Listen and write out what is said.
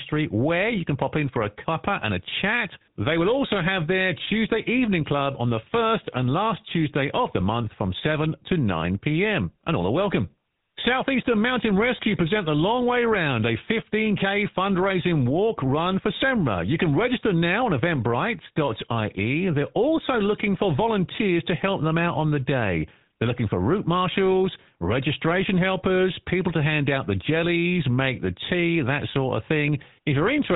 Street where you can pop in for a cuppa and a chat. They will also have their Tuesday Evening Club on the first and last Tuesday of the month from 7 to 9pm, and all are welcome. Southeastern Mountain Rescue present the long way round, a 15k fundraising walk run for SEMRA. You can register now on eventbrite.ie. They're also looking for volunteers to help them out on the day. They're looking for route marshals, registration helpers, people to hand out the jellies, make the tea, that sort of thing. If you're interested